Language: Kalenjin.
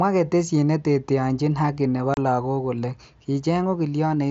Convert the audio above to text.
ketesiet ne teteanchin haki nebo lagook kole kicheeng ogiliot